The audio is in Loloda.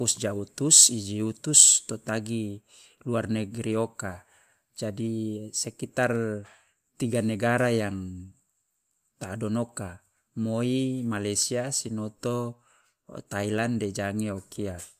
ja utus i utus to tagi luar negeri oka, jadi sekitar tiga negara yang ta hadonoka, moi malesya, sinoto tailand de jange o kia